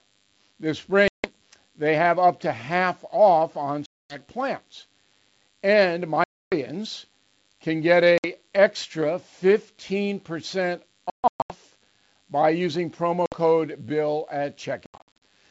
this spring, they have up to half off on plants. And my audience can get a extra 15% off by using promo code BILL at checkout.